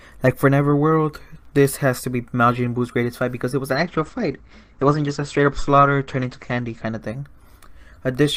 Like for Neverworld, this has to be Majin Buu's greatest fight because it was an actual fight. It wasn't just a straight up slaughter turned into candy kind of thing.